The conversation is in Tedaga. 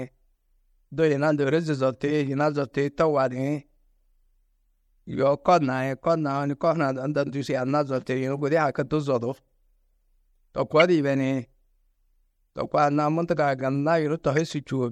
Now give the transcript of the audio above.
Du yina ôreze zoti ni yina zoti to wadiĩ, yoo ko nai ko naũ ni ko hunã du unda ndûusi anna zoti, yunu gudi haki zodú. To koo di yibeniĩ, to koo anna-ã mundugo-ã gunna yunu to hi su čûo,